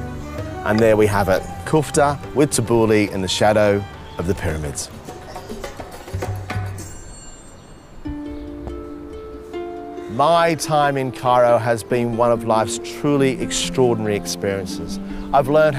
And there we have it. Kofta with tabbouleh in the shadow of the pyramids. My time in Cairo has been one of life's truly extraordinary experiences. I've learned